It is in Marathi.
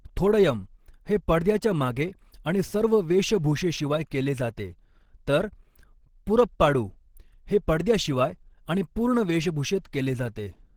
थोडयम हे पडद्याच्या मागे आणि सर्व वेशभूषेशिवाय केले जाते, तर पुरप्पाडू हे पडद्याशिवाय आणि पूर्ण वेशभूषेत केले जाते.